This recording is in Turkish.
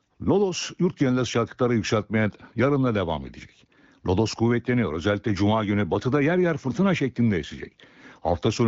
Lodos yurt genelinde sıcaklıkları yükseltmeye yarınla devam edecek. Lodos kuvvetleniyor. Özellikle cuma günü batıda yer yer fırtına şeklinde esecek. Hafta sonu